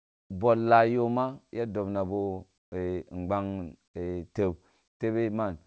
bol lah go mo ya bdobna bo e nghan e teb tebe man